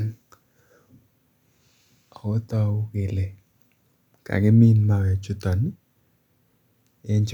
ako toku kelee kakimin mawee chuton en